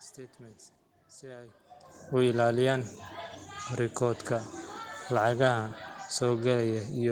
statements si ay u ilaaliyaan rikoodhka lacagaha soo gala iyo